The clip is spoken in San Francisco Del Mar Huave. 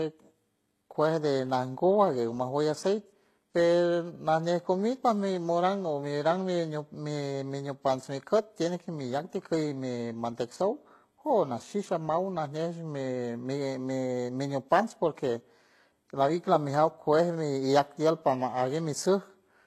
cueje de nangu aguey masou aceite per nañej comida nañej moran no miran mi miñiom pans ikots tiene que miyante quie mi mantecsous jou nashisa mau najñe mi mi miñions pans porque clarik clamijiar cuejmi iak ial palma aguemisuj.